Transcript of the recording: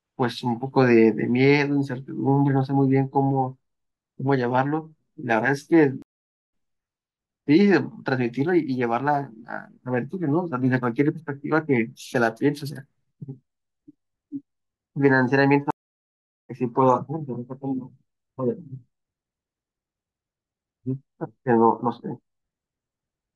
pues un poco de, de miedo, incertidumbre, no sé muy bien cómo cómo llevarlo. La verdad es que sí, de transmitirlo y, y llevarla a, a ver ¿no? O sea, desde cualquier perspectiva que se la piense, o sea, financieramente es que sí puedo hacer, pero ahorita tengo- joder, pero no no sé,